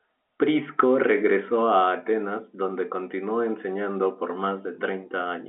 Prisco regresó a Atenas donde continuó enseñando por más de treinta